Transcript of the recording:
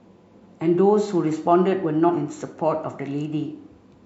and those who responded were not in support of the lady